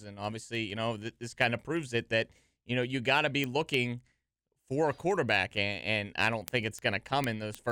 And obviously, you know, th- this kind of proves it that, you know, you got to be looking for a quarterback. And, and I don't think it's going to come in those